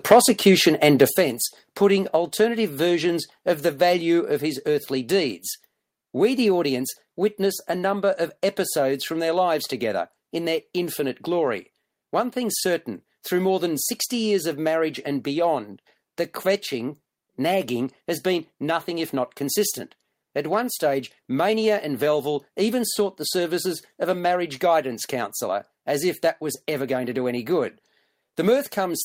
prosecution and defence putting alternative versions of the value of his earthly deeds. We, the audience, witness a number of episodes from their lives together in their infinite glory. One thing's certain through more than 60 years of marriage and beyond, the kvetching, nagging, has been nothing if not consistent. At one stage, Mania and Velvel even sought the services of a marriage guidance counsellor, as if that was ever going to do any good. The mirth comes